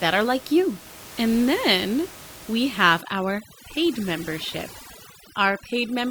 that are like you. And then we have our paid membership. Our paid